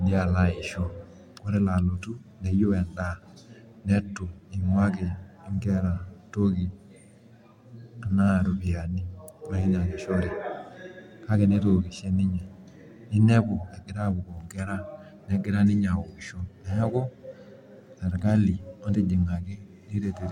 alo aishu ore ele alutp meyieu edaa neitu ingukie nkera ai toki kake ropiyiani netookishe ninye. inepu egira apukoo nkera. negira ninye aokisho. neemu sirkali. matijingaki. niretirete